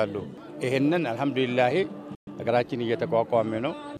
ይህንን አልሐምዱሊላህ ሀገራችን እየተቋቋመ ነው።